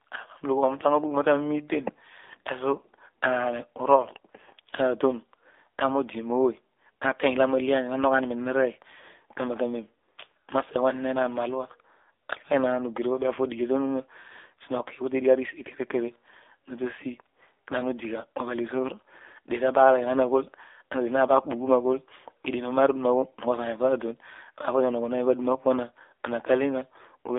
olo aan uloghon aan utueroa ghudon obho tani tanen olo iten ezo aami urol aardon kani odi mooy ateny ilo aani naleni ma moghoani ninonarooy kanen kanen aani nasebhgha zina enaan ma alua alua ehaan ogir oobi avo bho to nu na esi no kighute digha risi kere kere kutosi ana odigha mo bhel ezoor adietabaal enaan aghol adienabaal kpukpulughu na ghol edian oonoarudum abho mogho zezaal nibhadon odipo mgho onuna ibha aduna opobho na ama kale na ooy